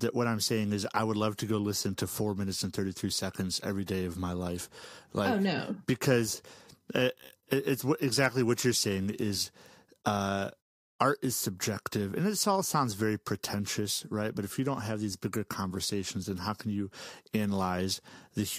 that what I'm saying is I would love to go listen to four minutes and 33 seconds every day of my life. Like, oh, no. Because uh, it, it's exactly what you're saying is uh, art is subjective. And this all sounds very pretentious, right? But if you don't have these bigger conversations, then how can you analyze the